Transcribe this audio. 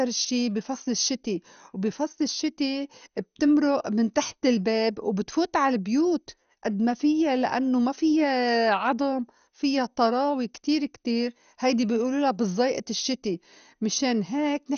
الشّي بي فصل الشِّتي وبي فصل الشِّتي ابتمرُء من تحت الباب وبتفوت عالبيوت أد ما فِيّا لأنّو ما فِيّا عضم فِيّا طراوة كتير كتير هيدي بي أولولا بزّيئة الشّتي مِشان هيك